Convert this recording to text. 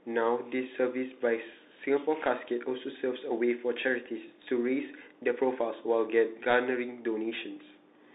now this service by Singapore Casket also serves as a way for charities to raise their profiles while garnering donations